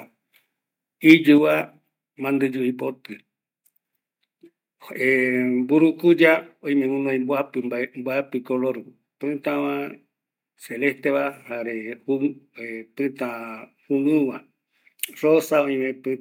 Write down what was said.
iyuva mandɨyu ipotɨ, e mburukuya oime guinoi mboapi color, pɨtava, celesteva, jare pɨta juguiuva, rosa oime